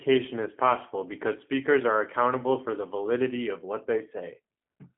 Communication is possible because speakers are accountable for the validity of what they say.